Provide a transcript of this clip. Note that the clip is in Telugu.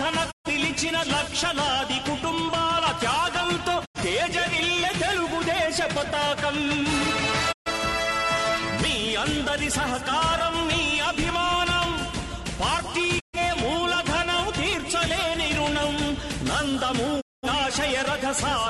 సాధనకు నిలిచిన లక్షలాది కుటుంబాల త్యాగంతో తేజరిల్లె తెలుగుదేశ పతాకం మీ అందరి సహకారం